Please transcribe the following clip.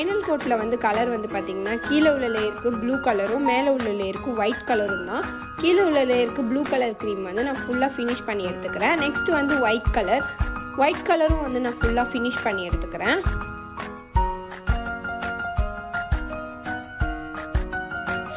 final கோட்டில் வந்து colour வந்து பார்த்திங்கன்னா கீழே உள்ள லேயருக்கு ப்ளூ கலரும் மேலே உள்ள லேயருக்கு ஒயிட் கலரும் தான் கீழே உள்ள லேயருக்கு ப்ளூ கலர் க்ரீம் வந்து நான் ஃபுல்லாக ஃபினிஷ் பண்ணி எடுத்துக்கிறேன் நெக்ஸ்ட் வந்து ஒயிட் கலர் ஒயிட் கலரும் வந்து நான் ஃபுல்லாக ஃபினிஷ் பண்ணி எடுத்துக்கிறேன்